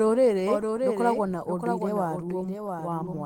O rũrĩrĩ rũkoragwo na ũndũire waruo wa